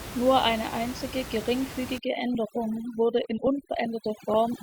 Nur eine einzige geringfügige Änderung wurde in unveränderter Form